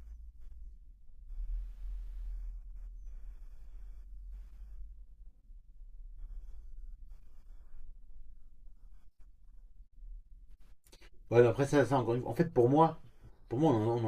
Ouais, mais après, ça, ça encore une fois. En fait, pour moi, pour moi on